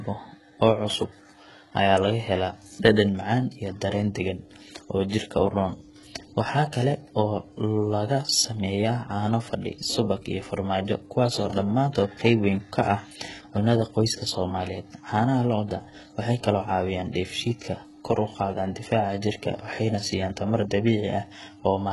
cabo oo cusub ayaa laga helaa dhadhan macaan iyo dareen deggan oo jidhka u roon. Waxa kale oo laga sameeyaa caano fadhi, subag, iyo farmaajo kuwaas oo dhamaantood qeyb weyn ka ah cunnada qoyska Soomaaliyeed. Caanaha lo'da waxay kaloo caawiyaan dheefshiidka, kor u qaadaan difaaca jirka waxayna siiyaan tamar dabiici ah oo